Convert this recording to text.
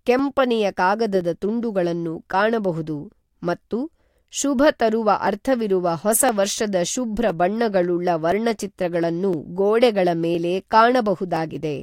ಕೆಂಪನೆಯ ಕಾಗದದ ತುಂಡುಗಳನ್ನು ಕಾಣಬಹುದು ಮತ್ತು ಶುಭ ತರುವ ಅರ್ಥವಿರುವ ಹೊಸ ವರ್ಷದ ಶುಭ್ರ ಬಣ್ಣಗಳುಳ್ಳ ವರ್ಣಚಿತ್ರಗಳನ್ನು ಗೋಡೆಗಳ ಮೇಲೆ ಕಾಣಬಹುದಾಗಿದೆ